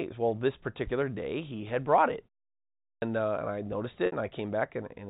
wait. Well, this particular day he had brought it, and uh, and I noticed it, and I came back, and, and